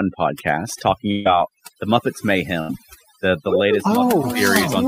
One podcast, talking about the Muppets Mayhem, the the latest oh, Muppet series sweet. on